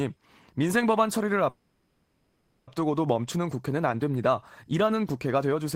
민생 법안 처리를 앞두고도 멈추는 국회는 안 됩니다. 일하는 국회가 되어주세요.